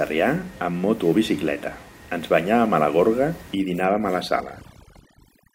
Sarrià amb moto o bicicleta, ens banyàvem a la gorga i dinàvem a la Sala.